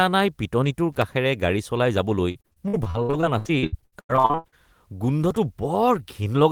পিটনিটোৰ কাষেৰে গাড়ী চলাই যাবলৈ মোৰ ভাল লগা নাছিল কাৰণ গোন্ধটো বৰ ঘিণ